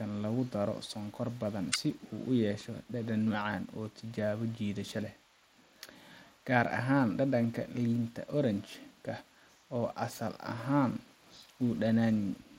lagu daro sonkor badan si uu u yeesho dhadhan macaan oo soo jiidasho leh, gaar ahaan dhadhanka liinta orange ka oo asal ahaan u dhanaan